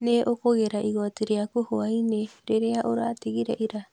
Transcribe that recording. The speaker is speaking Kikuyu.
Nĩ ũkũgĩra igoti rĩaku hwai-inĩ rĩrĩa ũratigire ira?